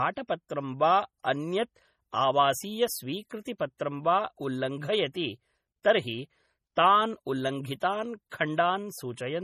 भाटपत्रं वा अन्यत् आवासीयस्वीकृतिपत्रं वा उल्लङ्घयति तर्हि तान् उल्लङ्घितान् खण्डान् सूचयन्तु।